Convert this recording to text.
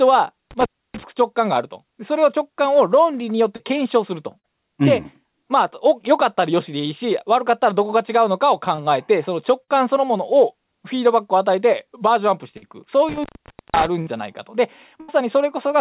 は、つく直感があると。それを直感を論理によって検証すると。で、うんまあ、良かったらよしでいいし、悪かったらどこが違うのかを考えて、その直感そのものをフィードバックを与えてバージョンアップしていく。そるんじゃないかと。で、まさにそれこそが